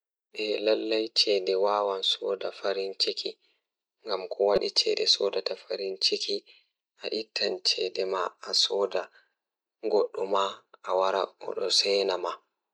Ko ɗum njifti hoore, ɓe njifti e laamɗe ngal. Ceede waawi heɓɓude kadi jam e ko ɓe waɗi hoore rewɓe ngal. Kono, ko nguurndam ngal sabu e jam e ngam njangol fiyaangu ngal, kono ko jengɗe ngal haɓɓude ndiyam teddungal